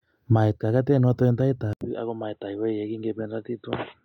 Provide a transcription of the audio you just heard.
Mait kogotenon en tait ap pig, ago mait aiwei yegin kependoti tuwan.